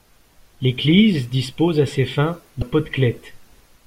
L'église dispose à ces fins podklet,